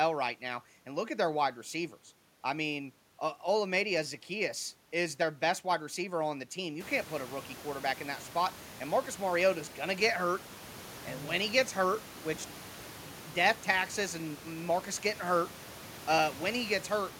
right now. And look at their wide receivers. I mean, uh, Olamide Zaccheaus is their best wide receiver on the team. You can't put a rookie quarterback in that spot. And Marcus Mariota is going to get hurt. And mm. when he gets hurt, which death taxes and Marcus getting hurt, uh, when he gets hurt,